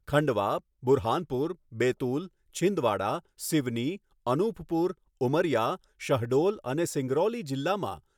ખંડવા, બુરહાનપુર, બેતુલ, છિંદવાડા, સિવની, અનુપપુર, ઉમરિયા, શહડોલ અને સિંગરૌલી જિલ્લામાં,